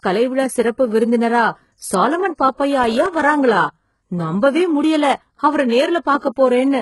கலை விழா சிறப்பு விருந்தினரா சாலமன் பாப்பையா ஐயா வராங்களா, நம்பவே முடியல அவரை நேர்ல பாக்கப் போறேன்னு.